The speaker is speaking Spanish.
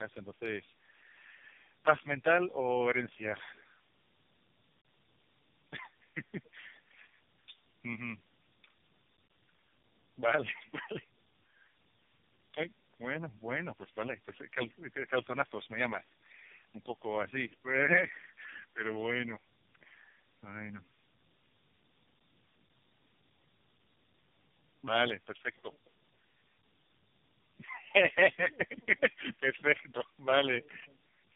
casa. Entonces, paz mental o herencia. Ujú. Vale, vale. Ay, bueno, bueno, pues vale, pues eh, cal- eh, calzonazos me llamas, un poco así, pero bueno, bueno, vale, perfecto, perfecto, vale,